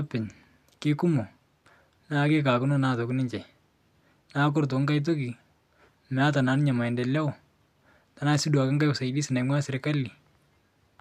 lopeny keikumo naaku keikakuno aitoki ninche naaku kore aitoki nkae toki meeta naa ninye mandeleo tanaasi nkae usaidisi nangua serikali.